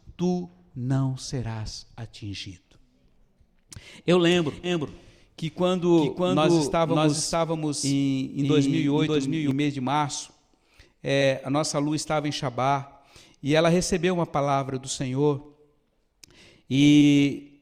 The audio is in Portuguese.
tu não serás atingido. Eu lembro que quando nós estávamos em, em 2008, em mês de março, é, a nossa lua estava em Shabá e ela recebeu uma palavra do Senhor. E